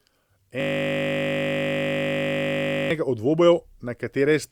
nobenega od dvobojev, na katere je